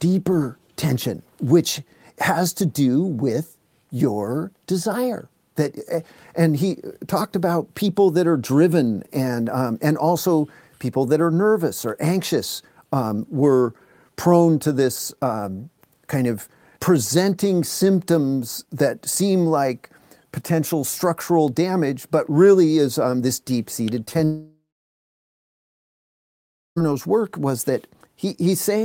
deeper tension, which has to do with your desire that eh, and he talked about people that are driven and um, and also people that are nervous or anxious um, were prone to this um, kind of presenting symptoms that seem like potential structural damage but really is um, this deep-seated tension sarno's work was that he, he's saying